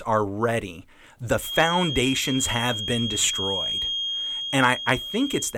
are ready the foundations have been destroyed. And I, I think it's